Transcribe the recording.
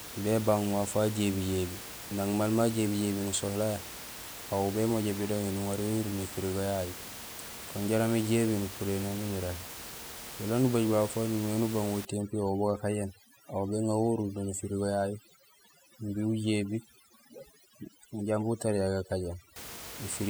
bébang waaf wa jébijébi nang maal ma j"bijébi nusohlahé aw bémooj ébidonŋi nuŋar yo uruur néfirgo yayu jaraam éjébi nupurénul yo miin guréém wala nubajul babu waaf waan umimé éni ubang wo tiyééŋ piyo wo bugakajéén aw béŋa wo uruur do néfirgo yayu imbi ujébi jambi utariya gakajéén; éfirgo